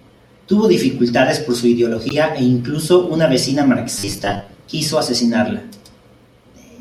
Tuvo dificultades por su ideología e incluso una vecina marxista quiso asesinarla.